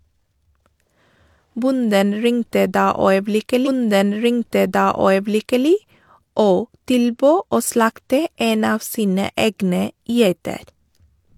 Bonden ringte da øyeblikkelig og tilbød å slakte en av sine egne geiter.